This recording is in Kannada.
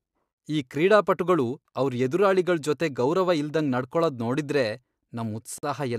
ಈ ಕ್ರೀಡಾಪಟುಗಳು ಅವ್ರ್ ಎದುರಾಳಿಗಳ್ ಜೊತೆ ಗೌರವ ಇಲ್ದಂಗ್ ನಡ್ಕೊಳದ್ ನೋಡಿದ್ರೆ ನಮ್ ಉತ್ಸಾಹ